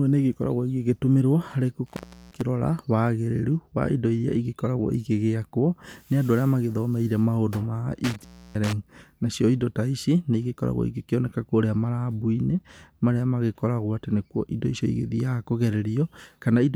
nĩ ĩgĩkoragwo igĩtũmĩrwo rĩngĩ gũkorwo cikĩrora wagĩrĩru wa indo iria igĩkoragwo igĩgiakwo nĩ andu arĩa magĩthomeire maũndũ ma Nacio indo ta ici nĩigĩkoragwo igĩkioneka kũria marabu-inĩ marĩa magĩkoragwo atĩ nĩkuo indo icio igĩthiaga kũgererio, kana indo